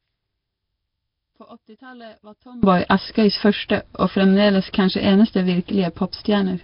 På 80-tallet var Tomboy Askøys første og fremdeles kanskje eneste virkelige popstjerner.